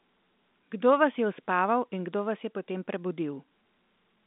Kdo vas je uspaval in kdo vas je potem prebudil?